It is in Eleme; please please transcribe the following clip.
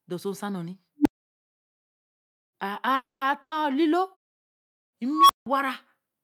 do so san nu, a-a ttaa o liloo mmi ewara